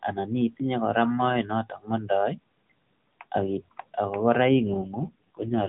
anan itinye kora mooet notok ne mondoi, um ako kora ing'ung'u, konyolu